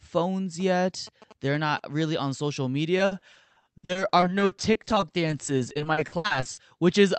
phones yet. They're not really on social media. There are no TikTok dances in my class, which is